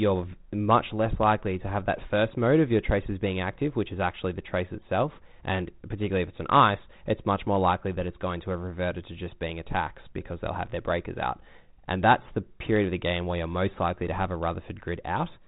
you're much less likely to have that first mode of your traces being active, which is actually the trace itself. And particularly if it's an ice, it's much more likely that it's going to have reverted to just being attacks because they'll have their breakers out. And that's the period of the game where you're most likely to have a Rutherford grid out.